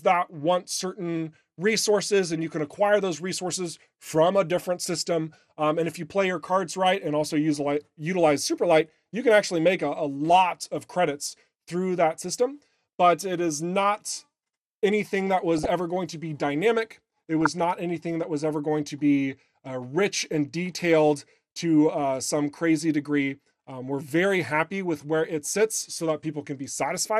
that want certain resources and you can acquire those resources from a different system. Um, and if you play your cards right and also use light, utilize Supralight, you can actually make a, a lot of credits through that system but it is not anything that was ever going to be dynamic. It was not anything that was ever going to be uh, rich and detailed to uh, some crazy degree. Um, we're very happy with where it sits so that people can be satisfied